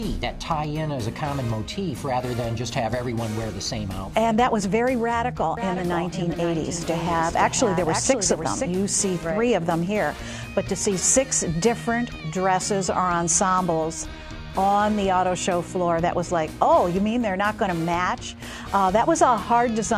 that tie in as a common motif rather than just have everyone wear the same outfit. And that was very radical in the 1980s to have, actually there were six of them. You see three right. of them here. But to see six different dresses or ensembles on the auto show floor that was like, oh, you mean they're not going to match? Uh, that was a hard